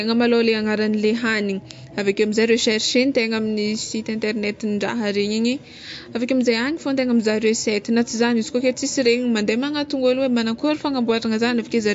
malôha le agnaranle hagniny aveke amizay recherchentegna amin'ny site internetindraha regny igny aveke amizay agny fôgna antegna mizaha resety na tsy zany izy koa ke tsisy regny mande magnaton'ôlo hoe magnankory fagnamboarana aveke